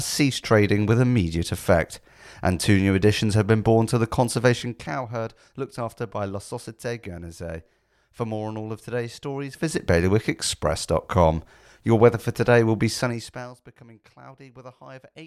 ceased trading with immediate effect and two new additions have been born to the conservation cow herd looked after by La Société Guernesiaise. For more on all of today's stories, visit bailiwickexpress.com. Your weather for today will be sunny spells becoming cloudy with a high of 8